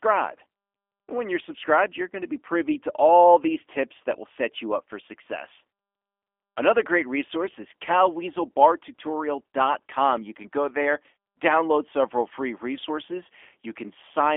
subscribe. And when you're subscribed, you're going to be privy to all these tips that will set you up for success. Another great resource is cowweaselbartutorial.com. You can go there, download several free resources. You can sign